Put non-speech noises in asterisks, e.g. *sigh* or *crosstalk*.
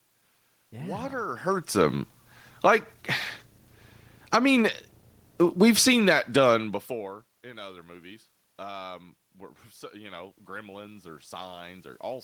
Yeah. Water hurts him. Like I mean, we've seen that done before in other movies. Um where *laughs* you know, gremlins or signs or all